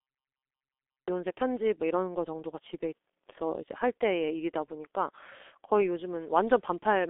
비욘세 편집 뭐 이런 거 정도가 집에 서 이제 할 때의 일이다 보니까 거의 요즘은 완전 반팔만